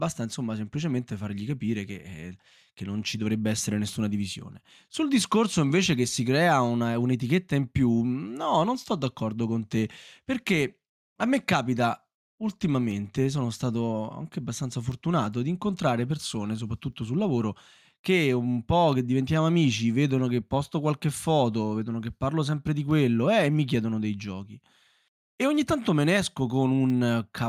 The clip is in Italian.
basta insomma, semplicemente fargli capire che, eh, che, non ci dovrebbe essere nessuna divisione. Sul discorso invece che si crea una, un'etichetta in più, no, non sto d'accordo con te, perché a me capita ultimamente, sono stato anche abbastanza fortunato di incontrare persone, soprattutto sul lavoro, che un po' che diventiamo amici, vedono che posto qualche foto, vedono che parlo sempre di quello eh, e mi chiedono dei giochi. E ogni tanto me ne esco con un